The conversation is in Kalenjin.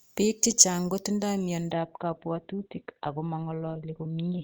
Piik chechang kotindoi miondap kapwatutik ak mangalali komnye